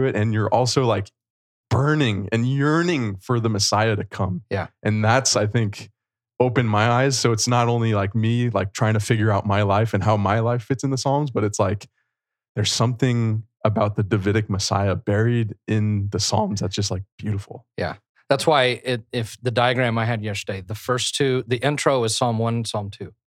it. And you're also like burning and yearning for the Messiah to come. Yeah. And that's, I think, opened my eyes. So it's not only like me, like trying to figure out my life and how my life fits in the Psalms, but it's like there's something about the Davidic Messiah buried in the Psalms that's just like beautiful. Yeah. That's why it, if the diagram I had yesterday, the first two, the intro is Psalm one, Psalm two,